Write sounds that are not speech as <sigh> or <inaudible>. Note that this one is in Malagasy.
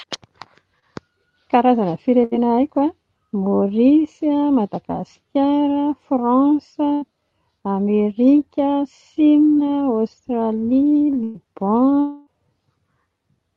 <noise> Karazana firenena haiko a: Maorisy a, Madagasikara, France a, Amerika, Chine, Australie, Liban,